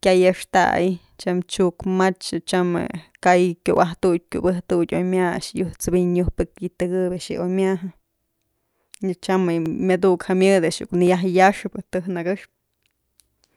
kyay a'axtay tyam chuk mach tyam je'e kay kuwa'atudyë kubëjtudyë oy ma a'ax yoj t'sëbiñ yojpëk y tëkëbyë yë oymajë y tyam yë myëduk jëmyëd a'ax iuk nëyaj yaxëbë tëj nëkëxpë.